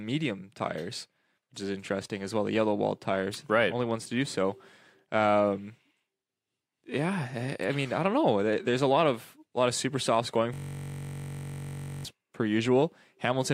medium tires, which is interesting as well. The yellow wall tires, right? Only ones to do so. Um, yeah, I, I mean, I don't know. There's a lot of a lot of super softs going per usual. Hamilton